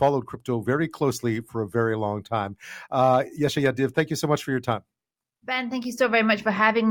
followed crypto very closely for a very long time. Uh, Yesha Yadav, thank you so much for your time. Ben, thank you so very much for having